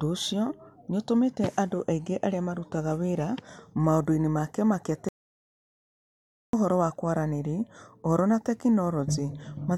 ũcio nĩ ũtũmĩte andũ aingĩ arĩa marutaga wĩra maũndũ-inĩ ma Kĩama kĩa ũhoro wa kũaranĩrĩa Ũhoro na Teknoroji